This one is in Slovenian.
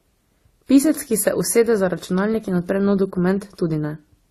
Pisec, ki se usede za računalnik in odpre nov dokument, tudi ne.